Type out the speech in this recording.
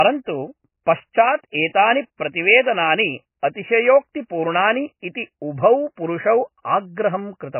परन्तु, पश्चात् एतानि प्रतिवेदनानि अतिशयोक्तिपूर्णानि इति उभौ पुरुषौ आग्रहं